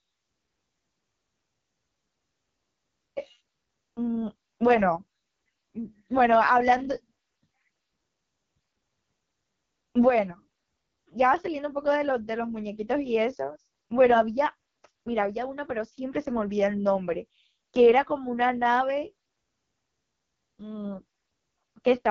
Mm, bueno, mm, bueno, hablando, bueno, ya va saliendo un poco de los, de los muñequitos y esos. Bueno, había, mira, había uno, pero siempre se me olvida el nombre, que era como una nave, mm, que estaba